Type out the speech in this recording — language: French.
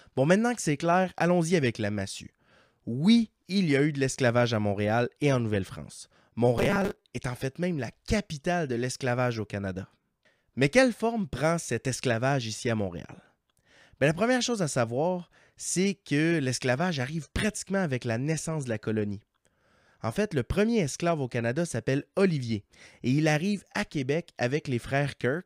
Bon, maintenant que c'est clair, allons-y avec la massue. Oui, il y a eu de l'esclavage à Montréal et en Nouvelle-France. Montréal est en fait même la capitale de l'esclavage au Canada. Mais quelle forme prend cet esclavage ici à Montréal mais ben, la première chose à savoir, c'est que l'esclavage arrive pratiquement avec la naissance de la colonie. En fait, le premier esclave au Canada s'appelle Olivier et il arrive à Québec avec les frères Kirk